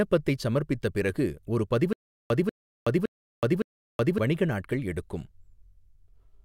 விண்ணப்பத்தைச் சமர்ப்பித்த பிறகு ஒரு பதிவுச் வணிக நாட்கள் எடுக்கும்.